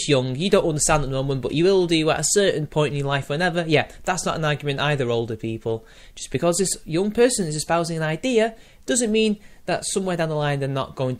young, you don't understand at the moment, but you will do at a certain point in your life, whenever." Yeah, that's not an argument either. Older people, just because this young person is espousing an idea, doesn't mean that somewhere down the line they're not going